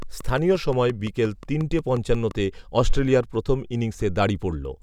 স্থানীয় সময় বিকাল তিনটে পঞ্চান্নতে অস্ট্রেলিয়ার প্রথম ইনিংসে দাড়ি পড়ল